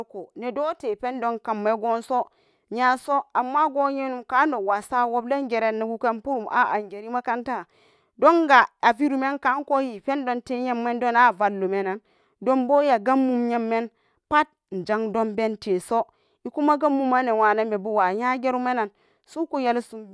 nedonate pendomkam me gonso ammagunnyanum karan nok wa sablangaran wugen burum a'a ingeri makarantaran donga averuman kan ko ipendon lenyen man donan avalluman ko iya pat inzan donshen teso kuma gammuman nenwanan me bu sukuyei sumbenan